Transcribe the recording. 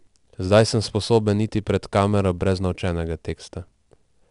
Zdaj sem sposoben iti pred kamero brez naučenega teksta.